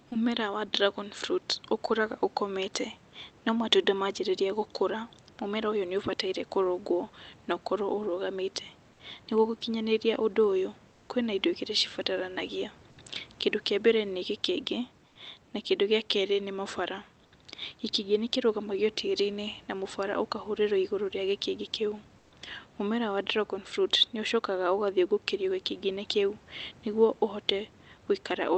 Mũmera wa dragon fruit ũkũraga ũkomete, no matunda manjĩrĩria gũkũra, mũmera ũyũ nĩ ũbataire kũrũngwo na ũkorwo ũrũgamite. Nĩguo gũkinyanĩria ũndũ ũyũ kwĩna indo igĩrĩ cibaranagia. Kĩndũ kĩa mbere nĩ gĩkĩngĩ na kĩndũ gĩa kerĩ nĩ mũbara. Gĩkĩngĩ nĩ kĩrugamagio tĩĩriinĩ na mũbara ũkahũrĩrwo ĩgũrũ wa gĩkĩngĩ kĩu. Mũmera wa dragon fruit nĩ ũcokaga ũgathingũkĩrio gĩtingĩ-inĩ kĩu, nĩguo ũhote gũikara